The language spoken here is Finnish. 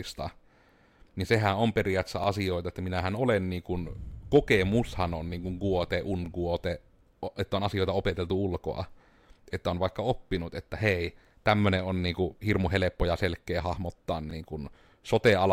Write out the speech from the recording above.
niin sehän on periaatteessa asioita, että minähän olen niin kuin, kokemushan on niin kuin guote, unguote, että on asioita opeteltu ulkoa. Että on vaikka oppinut, että hei, tämmöinen on niin kuin, hirmu helppo ja selkeä hahmottaa niin kuin, sote-alalla,